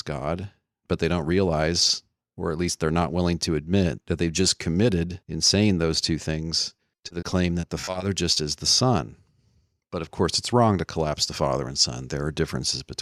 God, but they don't realize, or at least they're not willing to admit, that they've just committed in saying those two things to the claim that the Father just is the Son. But of course, it's wrong to collapse the father and son. There are differences between